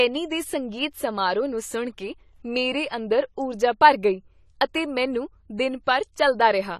ਯੈਨੀ ਦੇ ਸੰਗੀਤ ਸਮਾਰੋਹ ਨੂੰ ਸੁਣ ਕੇ ਮੇਰੇ ਅੰਦਰ ਊਰਜਾ ਭਰ ਗਈ ਅਤੇ ਮੈਨੂੰ ਦਿਨ ਭਰ ਚੱਲਦਾ ਰਿਹਾ।